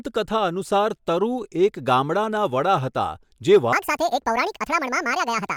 દંતકથા અનુસાર તરુ એક ગામડાના વડા હતા જે વાઘ સાથે એક પૌરાણિક અથડામણમાં માર્યા ગયા હતા.